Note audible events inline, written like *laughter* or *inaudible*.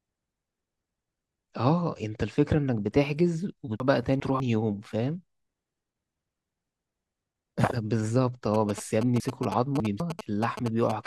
اه انت الفكرة انك بتحجز وبتروح بقى تاني يوم فاهم *laughs* بالظبط اه بس يا ابني بيمسكوا العظمة اللحم بيقع